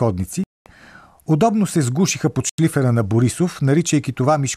предходници, удобно се сгушиха под шлифера на Борисов, наричайки това